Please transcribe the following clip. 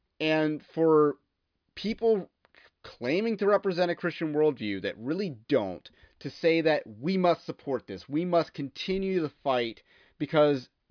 And for people claiming to represent a Christian worldview that really don't, to say that we must support this. We must continue the fight because